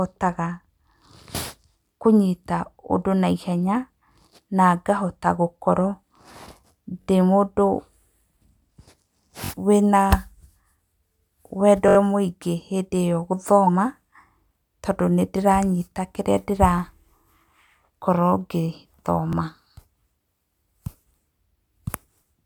hotaga kũnyita ũndũ na ihenya, na ngahota gũkorwo ndĩmũndũ wĩna wendo mũingĩ hĩndĩ ĩyo gũthoma, tondũ nĩ ndĩranyita kĩrĩa ndĩrakorwo ngĩthoma.